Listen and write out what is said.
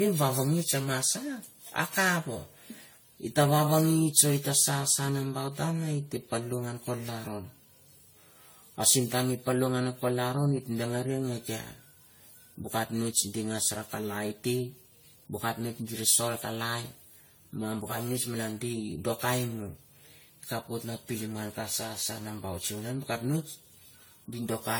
vavangits ma sa akapa i ta vavangits o ita sa sa nambaut an ite palo ngan ko lalron. A sim taim e palo ngan ko lalron it dengari nge kea bu kapinots di ngas ra kalai te bu kapinots di ta sor kalai, ma bu kapinots malana di do kai mu. e kapoit na pilim ngan ka sa sa nambaut, sivunan bu kapinots di do kai